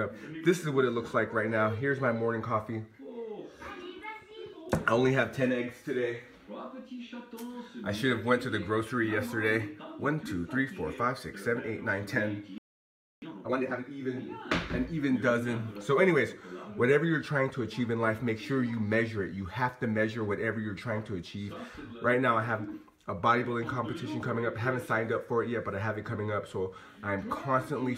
up. This is what it looks like right now. Here's my morning coffee. I only have 10 eggs today. I should have went to the grocery yesterday. One, two, three, four, five, six, seven, eight, nine, ten. I wanted to have an even, an even dozen. So anyways, whatever you're trying to achieve in life, make sure you measure it. You have to measure whatever you're trying to achieve. Right now I have a bodybuilding competition coming up. I haven't signed up for it yet, but I have it coming up. So I'm constantly